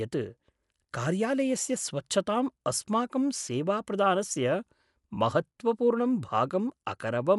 यत् कार्यालयस्य स्वच्छताम् अस्माकं सेवाप्रदानस्य महत्त्वपूर्णं भागम् अकरवम्।